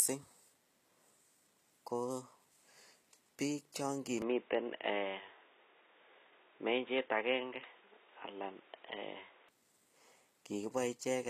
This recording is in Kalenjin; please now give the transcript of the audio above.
missing ko biik cho kimiten mrnhet aenge alan kikiboe icheket